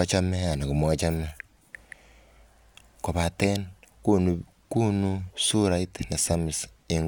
achome anan komachem en kobaten konu surait nesamis en